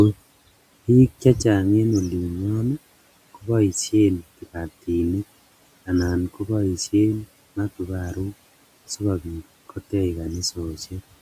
bik chechang en olinyon koboishen kibatinik anan koboishen matubaruk sikobit kotech kanisoshek,